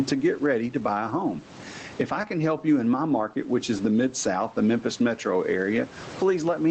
to get ready to buy a home. If I can help you in my market, which is the Mid South, the Memphis metro area, please let me